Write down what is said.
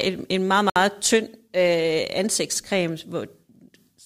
en, en meget, meget tynd øh, ansigtscreme, hvor